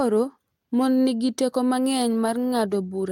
Koro mon nigi teko mang’eny mar ng’ado bura